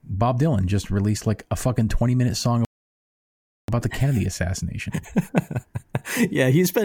Bob Dylan just released like a fucking 20 minute song about the Kennedy assassination. yeah, he's been,